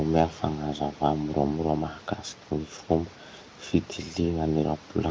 magnome fanazavà moramora mahakasiky gny fomba fitilignan'ny ropilany